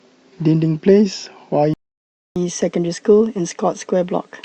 Dinding Place Hua Yi Secondary School and Scotts Square Block